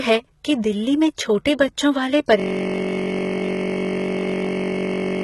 है कि दिल्ली में छोटे बच्चों वाले